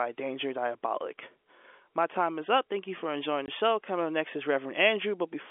by Danger Diabolic. My time is up. Thank you for enjoying the show. Coming up next is Reverend Andrew. But before